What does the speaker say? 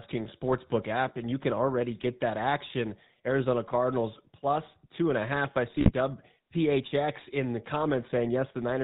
DraftKings Sportsbook app, and you can already get that action. Arizona Cardinals plus two and a half. I see Dub PHX in the comments saying, yes, the Niners